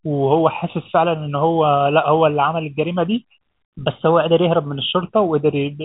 وهو حاسس فعلا ان هو لا هو اللي عمل الجريمه دي بس هو قدر يهرب من الشرطه وقدر ي-